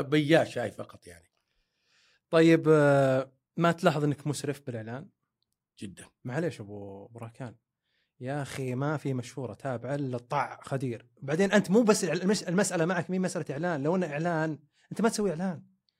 بياع شاي فقط يعني طيب آه، ما تلاحظ انك مسرف بالاعلان؟ جدا معليش ابو براكان يا اخي ما في مشهوره تابعه الا طع خدير بعدين انت مو بس المساله معك مين مساله اعلان لو انه اعلان انت ما تسوي اعلان